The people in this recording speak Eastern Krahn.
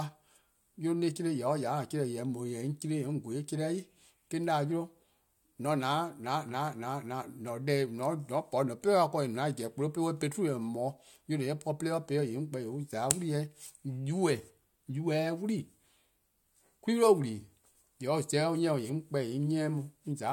'yle 'on 'ye-eh chle, 'de or mu or :ya 'de or-a'a: chlee-deh, 'de 'on chle-eh eh :gweh 'i, 'de 'on 'da 'yle :on 'ye 'o an-a' deh :an po-a 'o :an pepa ken :eh no-a an-a' :ji-eh: kplo 'de an po-eh truh :eh :mor 'o 'yle :on 'ye 'o po, 'de or po-eh 'o, 'de on kpa-eh, :yee' on :za 'o 'wlii 'weh, us-a 'wlii, 'kwi 'bli :wlii, 'de on :za 'o on 'nyi 'on, :yee' 'on kpa-eh :yee' 'on 'nyi-uh on, 'on :za